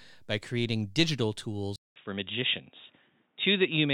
by creating digital tools for magicians. Two that you may